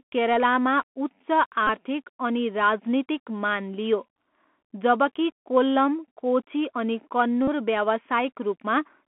केरलामा उच्च आर्थिक अनि राजनीतिक मान लियो, जबकि कोल्लम, कोची अनि कन्नुर व्यावसायिक रूपमा